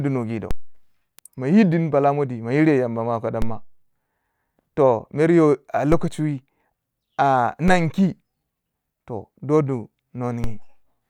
di ningi do, ma yi din bala mo di mo yiriwai yamba ma kandaman wai yoh. toh mer yo lokachi wu yi a nan ki toh do du nuwa ningi